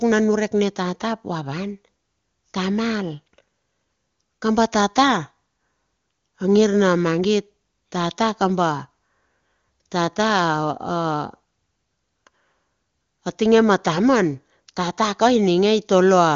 na nurek ne tata ap va van, tamal, kamba tata, a ngir na mangit tata kamba. Tata a a, a atinge ma taman, tata ka inige itoloa,